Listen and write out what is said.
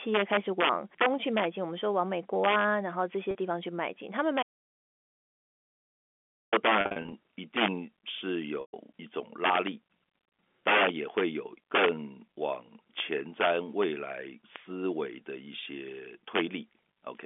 企业开始往东去迈进？我们说往美国啊，然后这些地方去迈进，他们迈当然一定是有一种拉力。当然也会有更往前瞻未来思维的一些推力。OK，